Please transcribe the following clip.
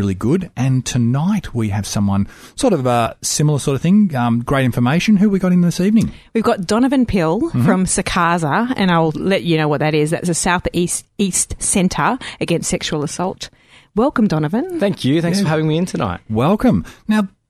really good. And tonight we have someone sort of a similar sort of thing. Um, great information. Who we got in this evening? We've got Donovan Pill mm-hmm. from SECASA, and I'll let you know what that is. That's a Southeast East Centre Against Sexual Assault. Welcome, Donovan. Thank you. Thanks yeah. for having me in tonight. Welcome. Now,